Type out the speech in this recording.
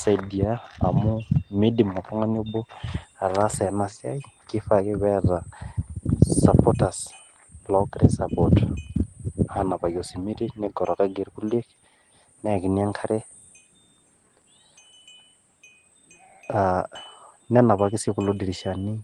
aisaidia amu midim oltung'ani obo ataasa ena siai kifaa ake netaa sapoot loogira napaki oo simiti nikorigaki irkulie neyakini enkare nenapaki